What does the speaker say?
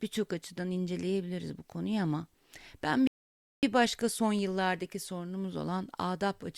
birçok açıdan inceleyebiliriz bu konuyu ama ben bir başka son yıllardaki sorunumuz olan adap